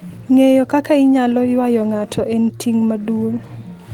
Ng'eyo kaka inyalo ywayo ng'ato en ting' maduong'.